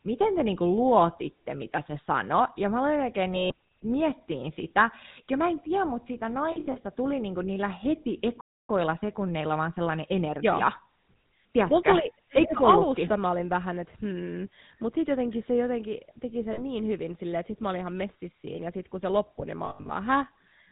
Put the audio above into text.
miten te niinku luotitte, mitä se sanoi, ja mä aloin oikein miettiin sitä. Ja mä en tiedä, mutta siitä naisesta tuli niinku niillä heti ekoilla sekunneilla vaan sellainen energia. Joo. Mulla tuli, Eikö niinku alussa mä olin vähän, että hmm. Mutta sitten jotenkin se jotenkin teki sen niin hyvin silleen, että sit mä olin ihan messissiin. Ja sitten kun se loppui, niin mä olin vaan, hä?